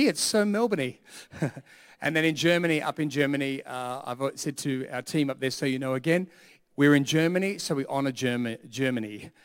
it's so Melbourne and then in Germany, up in Germany, uh, I've said to our team up there, so you know again, we're in Germany, so we honor Germany.